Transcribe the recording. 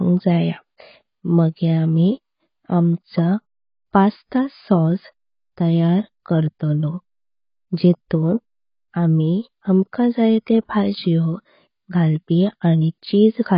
जाया मागे आमि आमचि पास्ता चे। ग्रेवी तयार करूनक जायी हेतून आमी आमका जाये ते। भाजीयो घालपी आनी चीज